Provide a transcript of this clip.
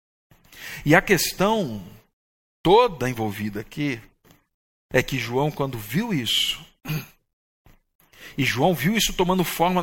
E a questão toda envolvida aqui é que João, quando viu isso, e João viu isso tomando forma